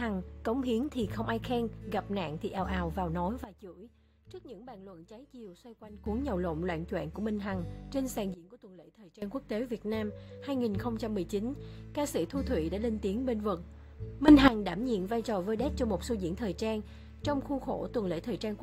Hằng, cống hiến thì không ai khen, gặp nạn thì ào ào vào nói và chửi. Trước những bàn luận trái chiều xoay quanh cuốn nhậu lộn loạn choạng của Minh Hằng trên sàn diễn của tuần lễ thời trang quốc tế Việt Nam 2019, ca sĩ Thu Thủy đã lên tiếng bên vực. Minh Hằng đảm nhiệm vai trò đét cho một show diễn thời trang trong khuôn khổ tuần lễ thời trang